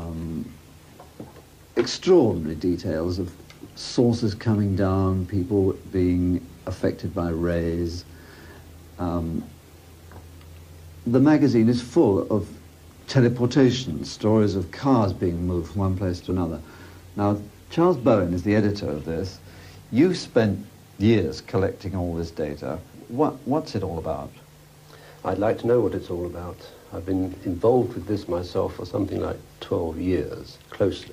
Um, extraordinary details of saucers coming down, people being affected by rays. Um, the magazine is full of teleportation, stories of cars being moved from one place to another. Now, Charles Bowen is the editor of this. You spent years collecting all this data. What, what's it all about? I'd like to know what it's all about. I've been involved with this myself for something like 12 years, closely,